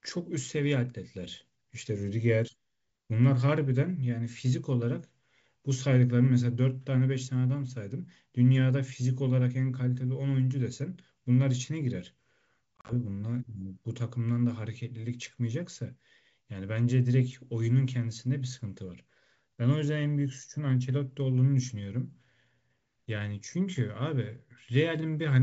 çok üst seviye atletler. İşte Rüdiger. Bunlar harbiden yani fizik olarak bu saydıklarım mesela 4 tane 5 tane adam saydım. Dünyada fizik olarak en kaliteli 10 oyuncu desen bunlar içine girer. Abi bunlar bu takımdan da hareketlilik çıkmayacaksa Yani bence direkt oyunun kendisinde bir sıkıntı var. Ben o yüzden en büyük suçun Ancelotti olduğunu düşünüyorum. Yani çünkü abi Real'in bir hani